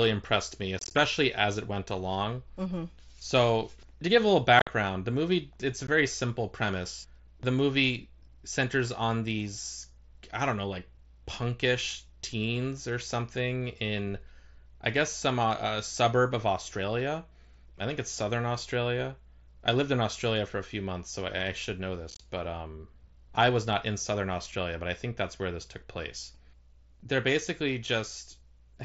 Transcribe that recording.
impressed me, especially as it went along. Mm-hmm. So to give a little background, the movie it's a very simple premise. The movie centers on these I don't know, like punkish teens or something in I guess some uh, suburb of Australia. I think it's southern Australia. I lived in Australia for a few months, so I, I should know this, but um, I was not in southern Australia, but I think that's where this took place. They're basically just